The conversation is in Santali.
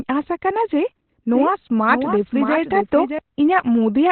ᱟᱸᱥ ᱟᱠᱟᱱᱟ ᱡᱮ ᱱᱚᱣᱟ ᱥᱢᱟᱨᱴ ᱨᱮᱯᱷᱨᱤᱡᱟᱨᱮᱴᱚᱨ ᱫᱚ ᱤᱧᱟᱹᱜ ᱢᱩᱫᱤᱭᱟᱜ